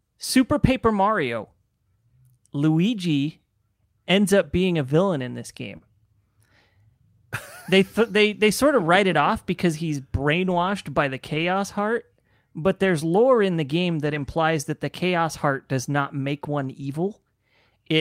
Super Paper Mario, Luigi ends up being a villain in this game. they th- they they sort of write it off because he's brainwashed by the Chaos Heart but there's lore in the game that implies that the chaos heart does not make one evil it